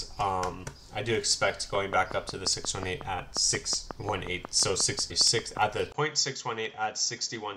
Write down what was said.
um, I do expect going back up to the 618 at 618. So six. Six at the 0.618 at 61